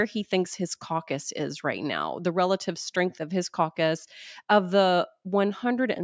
he thinks his caucus is right now, the relative strength of his caucus of the